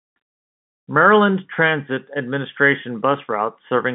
Maryland Transit Administration bus routes serving